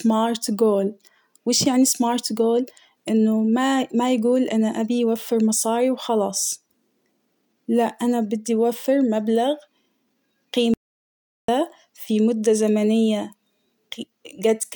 سمارت جول ،وش يعني سمارت جول ،إنه ما يقول أنا أبي وفر مصارى وخلاص ،لأ أنا بدي وفر مبلغ قيمته كذا في مدة زمنية قد